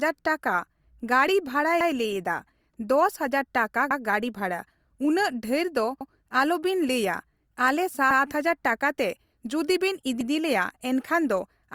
ᱦᱟᱡᱟᱨ ᱴᱟᱠᱟ ᱜᱟᱹᱰᱤ ᱵᱷᱟᱲᱟᱭ ᱞᱟᱹᱭ ᱮᱫᱟ, ᱫᱚᱥ ᱦᱟᱡᱟᱨ ᱴᱟᱠᱟ ᱜᱟᱹᱰᱤ ᱵᱷᱟᱲᱟ, ᱩᱱᱟᱹᱜ ᱰᱷᱮᱨ ᱫᱚ ᱟᱞᱚᱵᱮᱱ ᱞᱟᱹᱭᱟ ᱟᱞᱮ ᱥᱟᱛ ᱦᱟᱡᱟᱨ ᱴᱟᱠᱟ ᱛᱮ ᱡᱩᱫᱤ ᱵᱮᱱ ᱤᱫᱤᱞᱮᱭᱟ ᱮᱱᱠᱷᱟᱱ ᱫᱚ